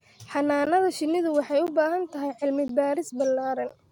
Xannaanada shinnidu waxay u baahan tahay cilmi baaris ballaaran.